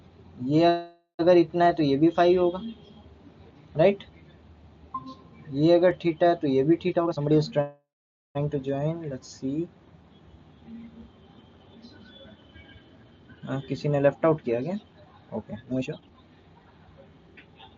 ये अगर इतना है तो ये भी फाइव होगा राइट ये अगर थीटा है तो ये भी थीटा होगा somebody is trying to join let's see हाँ, किसी ने लेफ्ट आउट किया गया ओके नो इश्यू